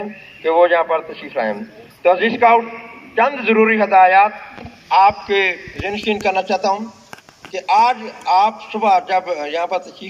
कि वो यहाँ पर तशीफ लाए तो अजीज का चंद ज़रूरी हदायत आपके जनशीन करना चाहता हूँ कि आज आप सुबह जब यहाँ पर तशीफ